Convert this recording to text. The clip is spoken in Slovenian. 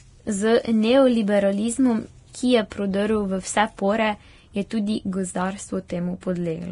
Z neoliberalizmom, ki je prodrl v vse pore, je tudi gozdarstvo temu podleglo.